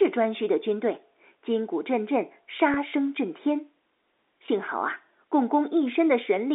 是颛顼的军队，金鼓阵阵，杀声震天。幸好啊，共工一身的神